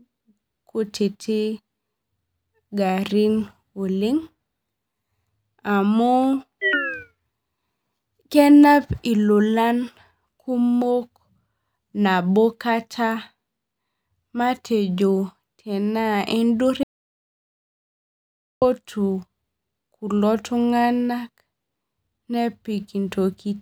kutitik garin oleng amu kenap ilolan kumok nabo kata matejo tanaw idurira nimpotu kulo tunganak nepik ntokitin